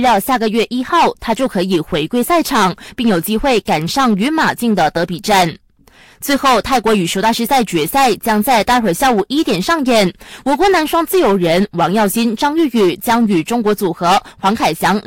料下个月一号他就可以回归赛场，并有机会赶上与马竞的德比战。最后，泰国羽球大师赛决赛将在待会下午一点上演。我国男双自由人王耀新、张玉宇将与中国组合黄凯翔、